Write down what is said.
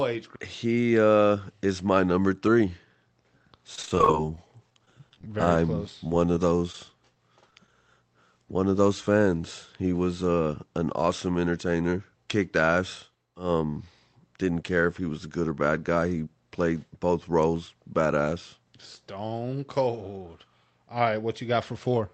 age group. He uh, is my number three, so Very I'm close. one of those one of those fans. He was uh, an awesome entertainer, kicked ass. Um, didn't care if he was a good or bad guy. He played both roles, badass. Stone cold. All right, what you got for four?